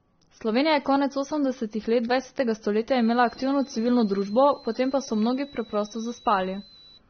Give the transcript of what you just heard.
Slovenija je konec osemdesetih let dvajsetega stoletja imela aktivno civilno družbo, potem pa so mnogi preprosto zaspali.